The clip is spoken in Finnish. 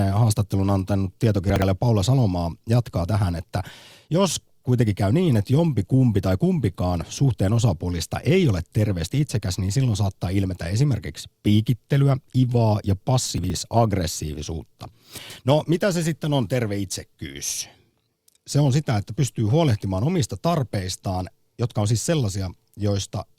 haastattelun antanut tietokirjailija Paula Salomaa jatkaa tähän, että jos kuitenkin käy niin, että jompi kumpi tai kumpikaan suhteen osapuolista ei ole terveesti itsekäs, niin silloin saattaa ilmetä esimerkiksi piikittelyä, ivaa ja passiivis-aggressiivisuutta. No, mitä se sitten on terve itsekkyys? se on sitä, että pystyy huolehtimaan omista tarpeistaan, jotka on siis sellaisia, joista